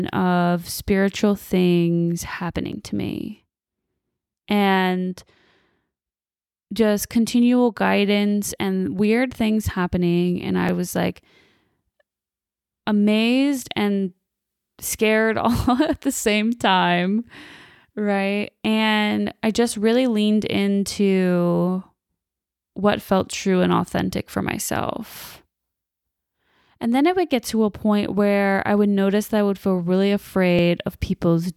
of spiritual things happening to me and just continual guidance and weird things happening. And I was like amazed and scared all at the same time, right? And I just really leaned into what felt true and authentic for myself. And then I would get to a point where I would notice that I would feel really afraid of people's